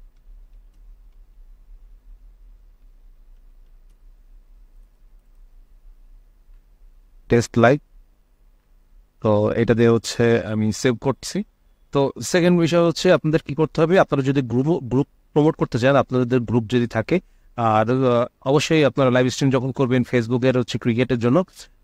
test live তো এটা দিয়ে হচ্ছে আমি সেভ করছি তো সেকেন্ড বিষয় হচ্ছে আপনাদের কি করতে হবে আপনারা যদি গ্রুপ গ্রুপ প্রমোট করতে চান আপনাদের গ্রুপ যদি থাকে আর অবশ্যই আপনারা লাইভ স্ট্রিম যখন করবেন ফেসবুকের হচ্ছে ক্রিকেটের জন্য